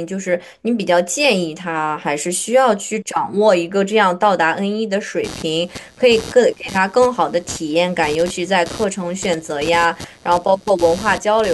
就是您比较建议他还是需要去掌握一个这样到达 N1 的水平，可以更给他更好的体验感，尤其在课程选择呀，然后包括文化交流